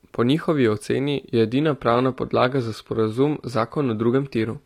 Po njihovi oceni je edina pravna podlaga za sporazum zakon o drugem tiru.